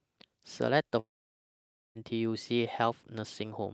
Select The N T U C Health Nursing Home